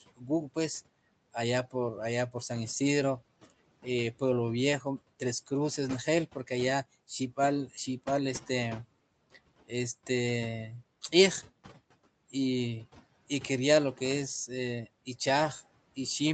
wuuk'pwes aya por aya por san isidro, pueblo viejo. Tres cruces njel porque allá xib'al xib'al este este q'iij i i kiryaa lo ke es ichaaj ixim,